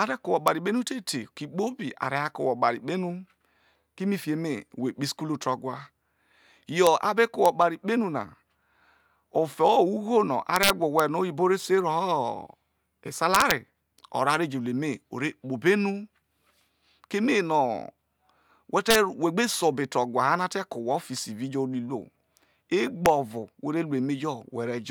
are ko whe okpari kpe nu te te are ko owhe okpari kpenu kimifi eme? Whe kpo isukulu te ogwa yo a be ko owhe okpare kpe enu na ofo ugho no are gwa owhe no oyibo re se no esa lare ora re je lu eme ora re kpo obo enu keme no̱ whe̱ gbe se obe te ogwa ha a te ko whe ofisi jo lu iruo egbe oro were lu emejo were